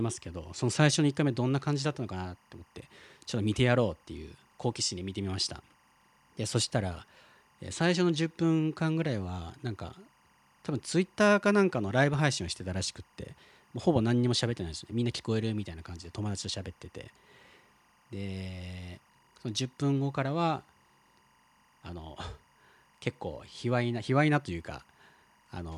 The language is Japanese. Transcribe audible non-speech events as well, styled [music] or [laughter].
ますけどその最初の1回目どんな感じだったのかなと思ってちょっと見てやろうっていう好奇心で見てみましたでそしたら最初の10分間ぐらいはなんか多分ツイッターかなんかのライブ配信をしてたらしくってもうほぼ何にも喋ってないですねみんな聞こえるみたいな感じで友達と喋っててでその10分後からはあの [laughs] 結構卑猥な卑猥なというかあ